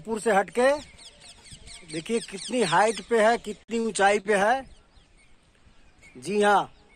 जयपुर से हटके देखिए कितनी हाइट पे है कितनी ऊंचाई पे है जी हाँ